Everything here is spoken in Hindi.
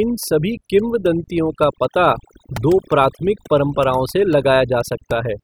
इन सभी किंवदंतियों का पता दो प्राथमिक परंपराओं से लगाया जा सकता है।